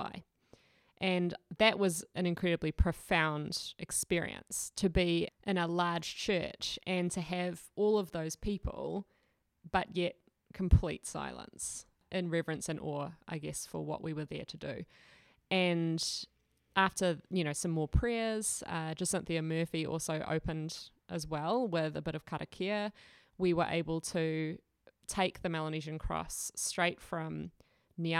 die. And that was an incredibly profound experience to be in a large church and to have all of those people, but yet complete silence in reverence and awe, I guess, for what we were there to do. And after, you know, some more prayers, uh, Jacinthia Murphy also opened as well with a bit of karakia. We were able to take the Melanesian cross straight from